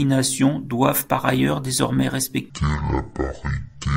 nominations doivent par ailleurs désormais respecter la parité